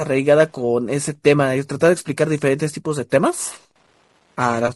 arraigada con ese tema, de tratar de explicar diferentes tipos de temas a las